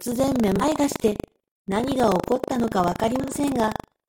然めまいがして、何が起こったのかわかりませんが、